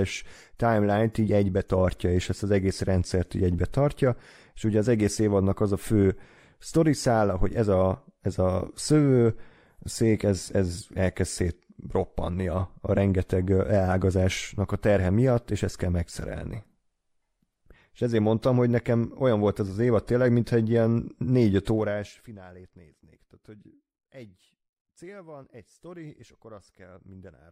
timeline-t így egybe tartja, és ezt az egész rendszert így egybe tartja, és ugye az egész évadnak az a fő sztori szála, hogy ez a, ez a szövőszék ez, ez elkezd szét roppanni a, a rengeteg elágazásnak a terhe miatt, és ezt kell megszerelni. És ezért mondtam, hogy nekem olyan volt ez az évad tényleg, mintha egy ilyen négy-öt órás finálét néznék. Tehát, hogy egy cél van, egy sztori, és akkor azt kell minden